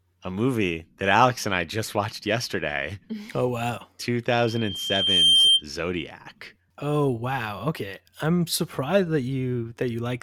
a movie that Alex and I just watched yesterday. Oh wow, 2007's Zodiac. Oh wow, okay. I'm surprised that you that you like